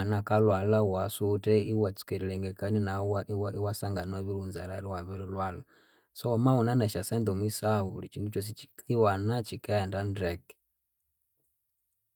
akalwalha iwasiwuthe iwatsuka erirengekania nawu iwasangana iwabiriwunzerera iwabirilwalha. So wamabya iwune nesyasente omwisahu bulikyindu kyosi kyikiwana, kyikaghenda ndeke